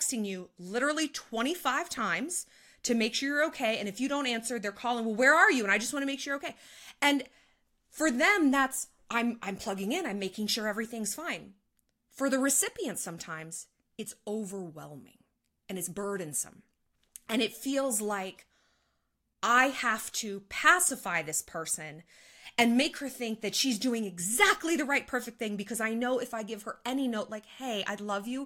texting you literally 25 times to make sure you're okay. And if you don't answer, they're calling, well, where are you? And I just want to make sure you're okay. And for them, that's I'm I'm plugging in, I'm making sure everything's fine. For the recipient, sometimes it's overwhelming and it's burdensome. And it feels like, I have to pacify this person and make her think that she's doing exactly the right perfect thing because I know if I give her any note like, hey, I love you,